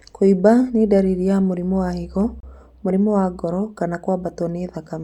Kũimba nĩ dariri ya mũrimu wa higo, mũrimũ wa ngoro kana kwambato ni thakame.